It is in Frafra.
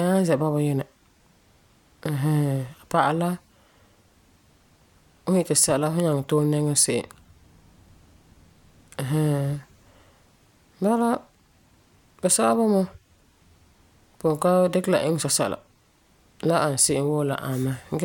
nyaŋɛ zi'a bɔbeyinɛ ɛɛn hɛɛn. Pa'alɛ la fu iti sɛla fu nyaŋɛ tole nɛŋa se'em. Ɛɛn hɛɛn Nɛreba, basɛba boi mɛ kɔ'ɔm ka dikɛ la iŋɛ sɛsɛla. La an se'em woo la ani mɛ.